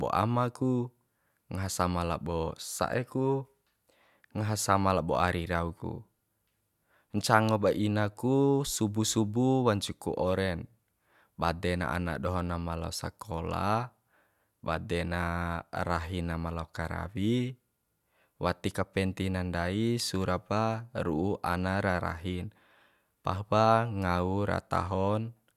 ama ku ngaha sama labo sa'e ku ngaha sama labo ari rau ku ncango ba ina ku subuh subu wancu ku oren bade na ana doho na malao sakola bade na rahi na malao karawi wati kapenti na ndai sura pa ru'u ana ra rahin pahup ra ngau ra tahon